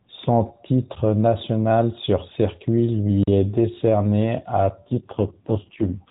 Son titre national sur circuits lui est décerné à titre posthume.